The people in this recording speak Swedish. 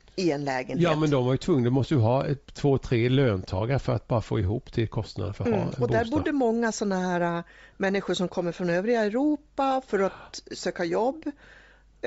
i en lägenhet. Ja, men de var ju tvungna. De måste ju ha ett, två, tre löntagare för att bara få ihop till kostnaden för att mm. ha en Och bostad. där bodde många sådana här äh, människor som kommer från övriga Europa för att söka jobb